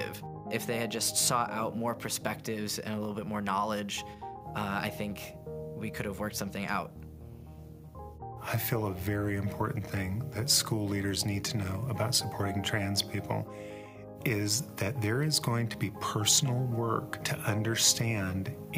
If they had just sought out more perspectives and a little bit more knowledge, uh, I think we could have worked something out. I feel a very important thing that school leaders need to know about supporting trans people is that there is going to be personal work to understand